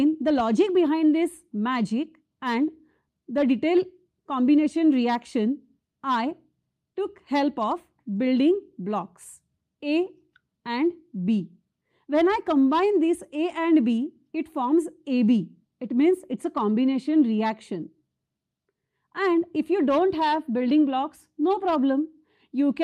the logic behind this magic and the detail combination reaction I took help of building blocks A and B. When I combine these A and B, it forms AB. It means it's a combination reaction. And if you don't have building blocks, no problem. You